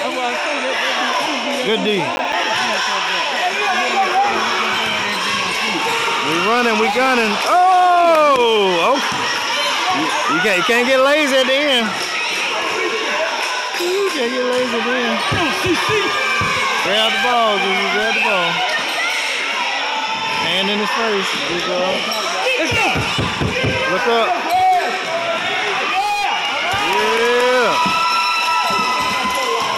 Good D. We running, we gunning. Oh! Okay. You, can't, you can't get lazy at the end. You can't get lazy then. Throw end. Grab the ball, dude. Grab the ball. Hand in his face. Good job. Look up.